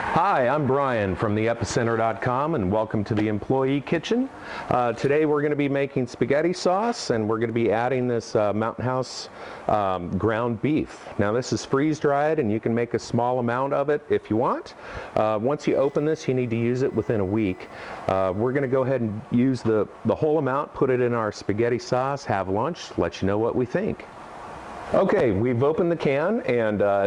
Hi, I'm Bryan from theepicenter.com and welcome to the Employee Kitchen. Uh, today we're going to be making spaghetti sauce and we're going to be adding this uh, Mountain House um, ground beef. Now this is freeze dried and you can make a small amount of it if you want. Uh, once you open this you need to use it within a week. Uh, we're going to go ahead and use the, the whole amount, put it in our spaghetti sauce, have lunch, let you know what we think. Okay, we've opened the can, and uh,